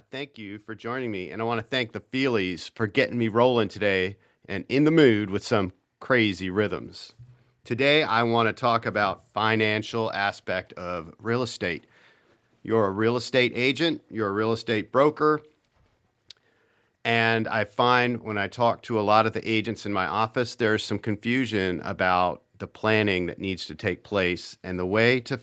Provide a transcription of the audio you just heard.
to thank you for joining me, and I want to thank the Feelies for getting me rolling today and in the mood with some crazy rhythms. Today, I want to talk about financial aspect of real estate. You're a real estate agent, you're a real estate broker, and I find when I talk to a lot of the agents in my office, there's some confusion about the planning that needs to take place and the way to,